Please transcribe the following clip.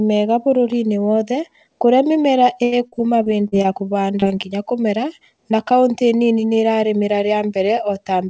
mega bũrũriinĩ wothe kũrĩa mĩmera ĩrĩkuuma hĩndĩ ya kũhanda nginya kũmera na kauntĩnini nĩ irarĩmĩra rĩa mbere o ta